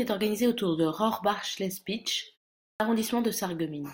organisé autour de Rohrbach-lès-Bitche l'arrondissement de Sarreguemines.